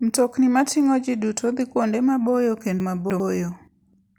Mtokni mating'o ji duto dhi kuonde maboyo kendo maboyo.